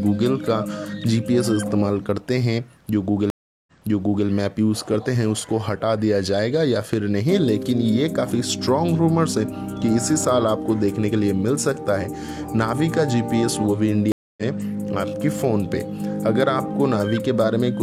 Google का GPS इस्तेमाल करते करते हैं जो गूगल मैप यूज़ करते हैं उसको हटा दिया जाएगा या फिर नहीं लेकिन ये काफ़ी स्ट्रॉन्ग रूमर्स है कि इसी साल आपको देखने के लिए मिल सकता है नावी का जी वो भी इंडिया में आपकी फ़ोन पे अगर आपको नावी के बारे में